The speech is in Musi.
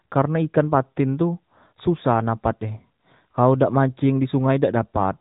karne ikan paten tu susah napate kalao dak manceng di sungai dak dapat